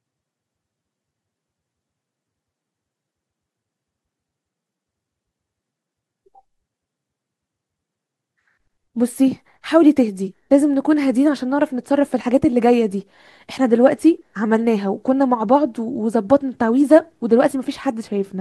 بصي حاولي تهدي لازم نكون هادين عشان نعرف نتصرف في الحاجات اللي جايه دي احنا دلوقتي عملناها وكنا مع بعض و- وظبطنا التعويذه ودلوقتي مفيش حد شايفنا